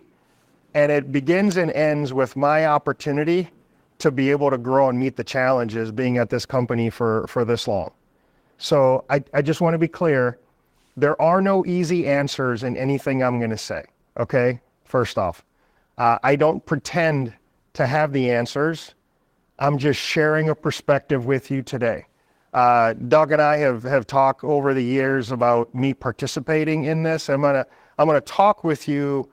And it begins and ends with my opportunity to be able to grow and meet the challenges being at this company for, for this long. So I, I just want to be clear there are no easy answers in anything I'm going to say, okay? First off, uh, I don't pretend to have the answers. I'm just sharing a perspective with you today. Uh, Doug and I have, have talked over the years about me participating in this. I'm gonna I'm gonna talk with you,